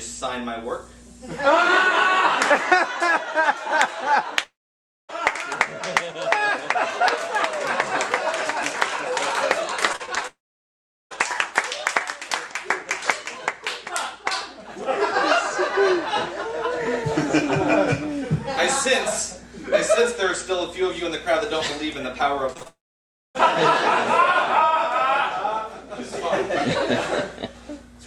just sign my work. I sense, I sense there are still a few of you in the crowd that don't believe in the power of the